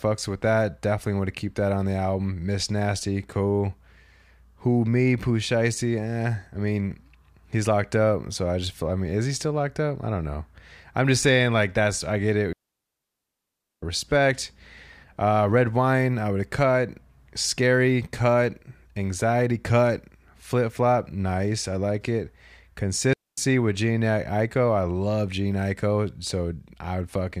fucks with that. Definitely want to keep that on the album. Miss Nasty, cool. Who Me, Pooh Shiesty, eh. I mean, he's locked up. So I just feel, I mean, is he still locked up? I don't know. I'm just saying, like, that's, I get it. of respect. Uh, red wine, I would have cut. Scary, cut. Anxiety, cut. Flip flop, nice. I like it. Consistency with Jhené Aiko. I love Jhené Aiko. So I would fucking